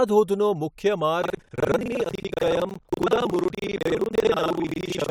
ધોધનો મુખ્ય માર્ગ રન્ની અથિક્કયમ કુદામુરુટ્ટી પેરુંથેનારુવીથી શરૂ